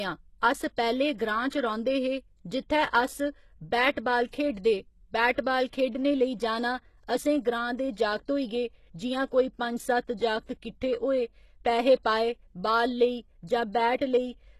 आं अस पैह्‌ले ग्रांऽ च रौंह्दे हे जित्थै अस बैट बाल खेढदे बैट बाल खेढने लेई जाना असें ग्रांऽ दे जागत होई गे जि'यां कोई पं'ञ सत्त जागत किट्ठे होए पैहे पाए बाल लेई जां बैट लेई